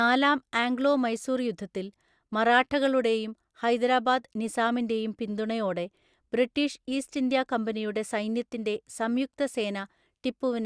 നാലാം ആംഗ്ലോ മൈസൂർ യുദ്ധത്തിൽ, മറാഠകളുടെയും ഹൈദരാബാദ് നിസാമിന്റെയും പിന്തുണയോടെ ബ്രിട്ടീഷ് ഈസ്റ്റ് ഇന്ത്യാ കമ്പനിയുടെ സൈന്യത്തിന്റെ സംയുക്ത സേന ടിപ്പുവിനെ